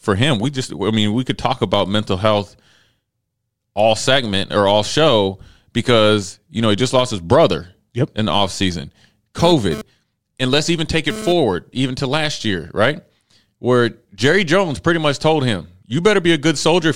for him, we just, I mean, we could talk about mental health all segment or all show because, you know, he just lost his brother yep. in the off season, COVID. And let's even take it forward, even to last year, right? Where Jerry Jones pretty much told him, you better be a good soldier if